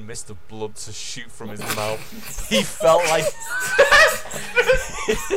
mist of blood to shoot from his mouth. He felt like.